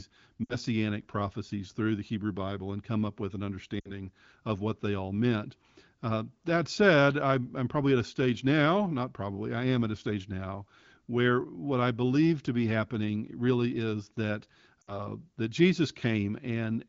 messianic prophecies through the Hebrew Bible and come up with an understanding of what they all meant. Uh, that said, I, I'm probably at a stage now, not probably, I am at a stage now where what I believe to be happening really is that uh, that Jesus came and